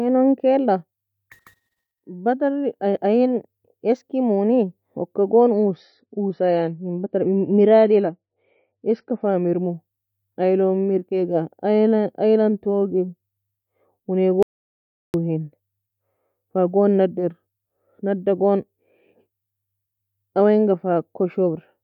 en kaila batar ayin eskimoni okagon usa yani miradi la eska fa mirmu ayilon mirkega ayilan togie ownae gon duhin fa gon nadir nuda goon oyei anga fa koshobr